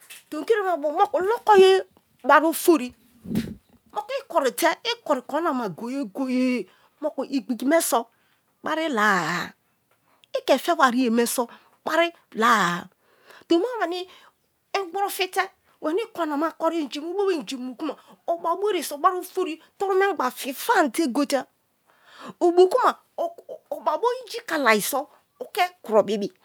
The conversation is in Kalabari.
Tomkiri me bu moku loko ye bari ofori, moku ikorite koinana goye goye moku igbigi me so̠ bari la-a tomima weni inpkuru fetè weni korina ma kori, inji mu bo be inji unu kru ma o̠ba bua ré so bari ofori toru mengba fi fan te gote̠ ob̠o kauna oba bo inji kalai so̠ oke kuro bibi